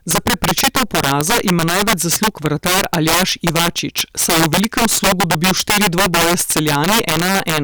Za preprečitev poraza ima največ zaslug vratar Aljaž Ivačič, saj je v velikem slogu dobil štiri dvoboje s Celjani ena na